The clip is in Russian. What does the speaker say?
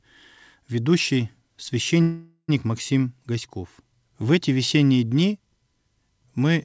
ведущий священник Максим Гаськов. В эти весенние дни мы